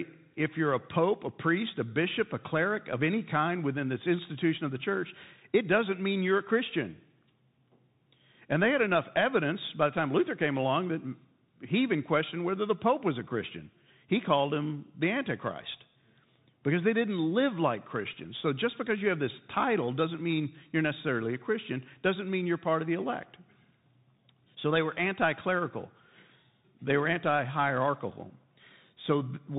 if you're a pope, a priest, a bishop, a cleric of any kind within this institution of the church, it doesn't mean you're a Christian. And they had enough evidence by the time Luther came along that he even questioned whether the pope was a Christian. He called him the Antichrist because they didn't live like Christians. So just because you have this title doesn't mean you're necessarily a Christian, doesn't mean you're part of the elect. So they were anti clerical, they were anti hierarchical, so, th-